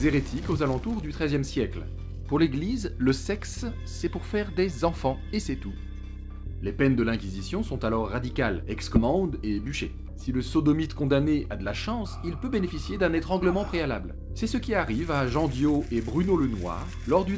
hérétiques aux alentours du XIIIe siècle. Pour l'Église, le sexe, c'est pour faire des enfants, et c'est tout. Les peines de l'Inquisition sont alors radicales, amende et bûcher. Si le sodomite condamné a de la chance, il peut bénéficier d'un étranglement préalable. C'est ce qui arrive à Jean Diot et Bruno Lenoir lors du